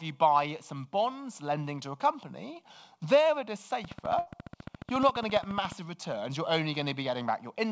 you buy some bonds lending to a company, there it is safer. You're not going to get massive returns. You're only going to be getting back your